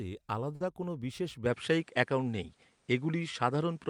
আলাদা করে কোনও বিশেষ ব্যবসায়িক অ্যাকাউন্ট নেই। এগুলি সাধারণ প্রোফাইলের